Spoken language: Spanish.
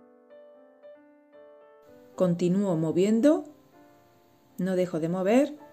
Continúo moviendo, no dejo de mover